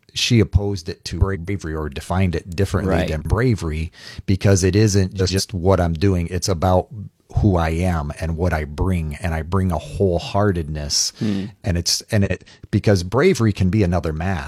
she opposed it to bravery or defined it differently right. than bravery because it isn't just what I'm doing, it's about who I am and what I bring and I bring a wholeheartedness hmm. and it's and it because bravery can be another mask